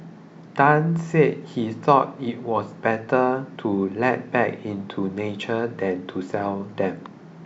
Tan said he thought it was better to let back into nature than to sell them